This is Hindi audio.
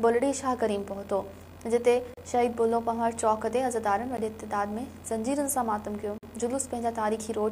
बुलडी शाह करीम पौतो जिते शहीद भुलो पवर चौक ते अजदारनि वॾे इतदाद में ज़ंजीरनि सां मात्म कयो जुलूस पंहिंजा तारीख़ी रोड